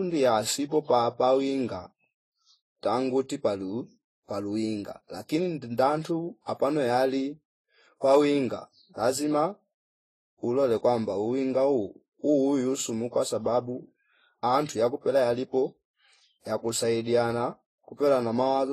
ndiya sipo papa winga tangu ti palu paluwinga lakini ndindatu apano yali wawinga lazima ulole kwamba uwinga huu uyu husumu kwasababu aantu yakupele yalipo yakusaidiana kupela na mawazo